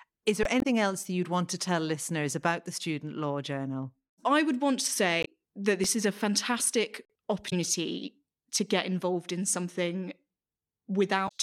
is there anything else that you'd want to tell listeners about the Student Law Journal? I would want to say that this is a fantastic opportunity to get involved in something without